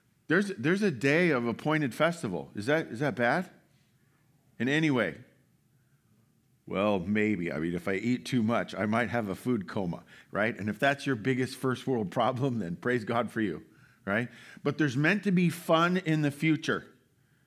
there's, there's a day of appointed festival. Is that, is that bad? In any way? Well, maybe. I mean, if I eat too much, I might have a food coma, right? And if that's your biggest first world problem, then praise God for you, right? But there's meant to be fun in the future,